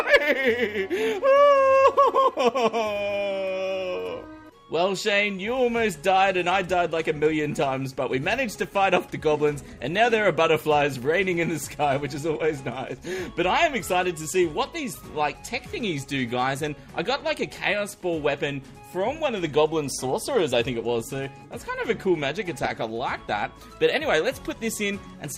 well, Shane, you almost died, and I died like a million times, but we managed to fight off the goblins, and now there are butterflies raining in the sky, which is always nice. But I am excited to see what these like tech thingies do, guys. And I got like a chaos ball weapon from one of the goblin sorcerers, I think it was. So that's kind of a cool magic attack. I like that. But anyway, let's put this in and see